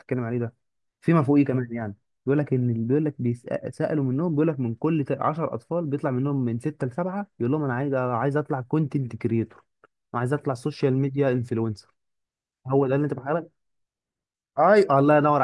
بتتكلم عليه ده فيما فوقيه كمان يعني بيقول لك ان بيقول لك سالوا منهم بيقول لك من كل 10 اطفال بيطلع منهم من 6 لسبعه يقول لهم انا عايز عايز اطلع كونتنت كريتور عايز اطلع سوشيال ميديا انفلونسر هو ده اللي انت بحاجه اي الله ينور